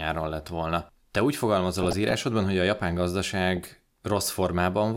nyáron lett volna. Te úgy fogalmazol az írásodban, hogy a japán gazdaság rossz formában